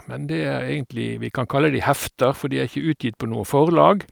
men det er egentlig Vi kan kalle de hefter, for de er ikke utgitt på noe forlag.